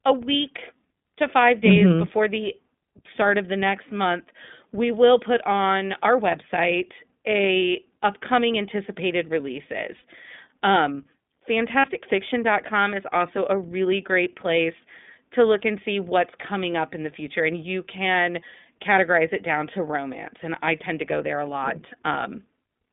a week to 5 days mm-hmm. before the start of the next month, we will put on our website a upcoming anticipated releases. Um fantasticfiction.com is also a really great place to look and see what's coming up in the future. And you can categorize it down to romance. And I tend to go there a lot um,